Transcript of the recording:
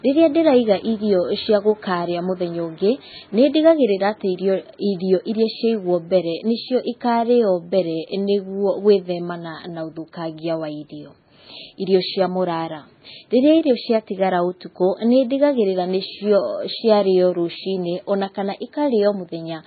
Rĩrĩa ndĩraiga irio cia gũkarĩa mũthenya ũngĩ, nĩ ndigagĩrĩra atĩ irio ĩria ciagwo mbere nĩcio ikarĩywo mbere nĩguo gwĩthemana na ũthũkangia wa irio. Irio cia mũrara. Rĩrĩa irio cĩatigara ũtukũ nĩ ndigagĩrĩra nĩcio cĩarĩo rũcinĩ onakana ikarĩo mũthenya,